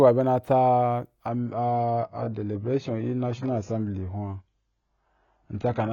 wa be na tsa deliberation i national assembly hun ‘a, mtsa ka